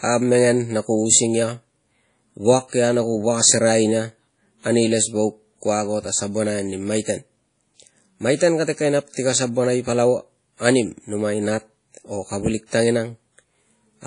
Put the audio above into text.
a mengen na ku using ia, wuak ia na ku wuak asereai nia ani ilesavauk ku ago ta sabonai ani maiten. Maiten kate kovek i nap si ka sabonai palau anim numai nat o kavulik tanginang,